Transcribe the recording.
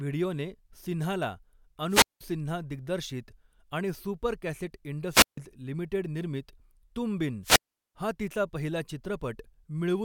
व्हिडिओने सिन्हाला, सिन्हा दिग्दर्शित आणि super cassette industries limited निर्मित 'तुम बिन', हा तिचा पहिला चित्रपट मिळवून